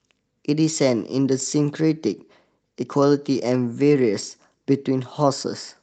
it is an idiosyncratic equality and various between horses